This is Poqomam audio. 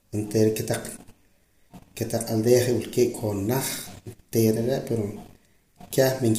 oontera kotaq kotaq aldea kiwii' ko naaj oontera re' pero keh man